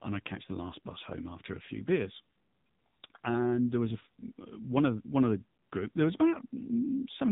and I catch the last bus home after a few beers. And there was a uh, one of one of the group. There was about mm, seven,